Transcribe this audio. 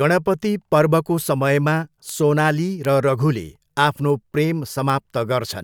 गणपति पर्वको समयमा सोनाली र रघुले आफ्नो प्रेम समाप्त गर्छन्।